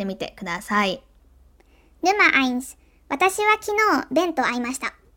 みてください。n マアインス、私は昨日、ベンと会いました。